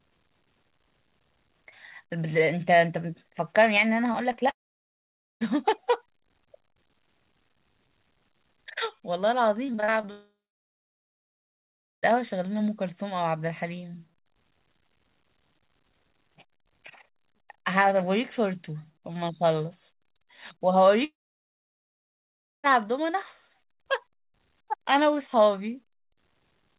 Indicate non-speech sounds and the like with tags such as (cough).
بت- أنت أنت بتفكرني يعني إن أنا هقول لك لأ دومنة (laughs) والله العظيم بلعب القهوة شغال لنا أم كلثوم أو عبد الحليم هوريك صورته أما نخلص وهوريك بنلعب دومنة أنا وصحابي